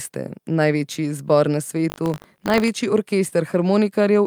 veste, največji zbor na svetu, največji orkester harmonikarjev